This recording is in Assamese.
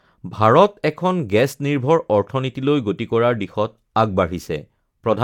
ভাৰতএখন গেছ নিৰ্ভৰ অৰ্থনীতিলৈ গতি কৰাৰ দিশত আগবাঢ়িছেঃ